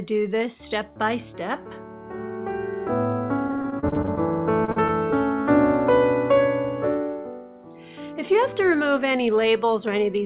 do this step by step. If you have to remove any labels or any of these